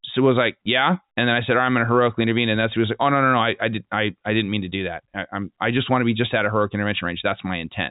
so was like, yeah. And then I said, I'm going to heroically intervene. And that's, he was like, oh, no, no, no. I, I, did, I, I didn't mean to do that. I, am I just want to be just out of heroic intervention range. That's my intent.